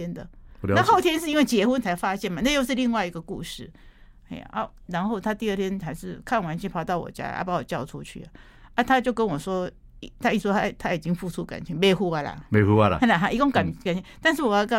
天的。那后天是因为结婚才发现嘛？那又是另外一个故事。哎呀，然后他第二天还是看完就跑到我家，把我叫出去，啊，他就跟我说，他一说他他已经付出感情，没付话了，没付话了。他俩还一共感感情，但是我要告